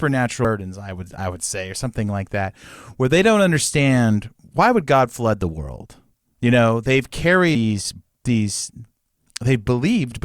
supernatural burdens, I would I would say, or something like that, where they don't understand why would God flood the world? You know, they've carried these these they believed,